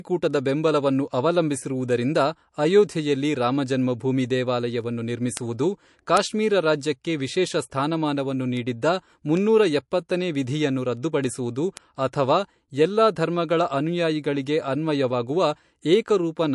ಮೈತ್ರಿಕೂಟದ ಬೆಂಬಲವನ್ನು ಅವಲಂಬಿಸಿರುವುದರಿಂದ, ಅಯೋಧ್ಯೆಯಲ್ಲಿ ರಾಮ ಜನ್ಮಭೂಮಿ ದೇವಾಲಯವನ್ನು ನಿರ್ಮಿಸುವುದು, ಕಾಶ್ಮೀರ ರಾಜ್ಯಕ್ಕೆ ವಿಶೇಷ ಸ್ಥಾನಮಾನವನ್ನು ನೀಡಿದ್ದ ಮುನ್ನೂರ ಎಪ್ಪತ್ತನೇ ವಿಧಿಯನ್ನು ರದ್ದುಪಡಿಸುವುದು ಅಥವಾ ಎಲ್ಲಾ ಧರ್ಮಗಳ ಅನುಯಾಯಿಗಳಿಗೆ ಅನ್ವಯವಾಗುವ ಏಕರೂಪ